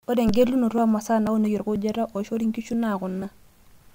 Ore engelunoto oomasaa naunieki orkujita oishori nkishu naa kuna;